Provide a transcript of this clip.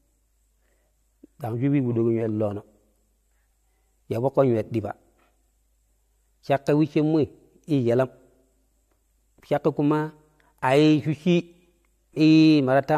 ƙindi wee wuɗoƙo lenƙero shaɓi, ya foƙƙo yuwero ɗiipa, shaƙƙa wesshemmoi ii yalam shaƙƙa kuma a ii shuccii ii ma tattamu